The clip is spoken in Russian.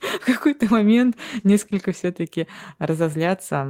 в какой-то момент несколько все таки разозлятся